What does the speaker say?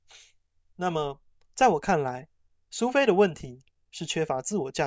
那么，在我看来，苏菲的问题。是缺乏自我价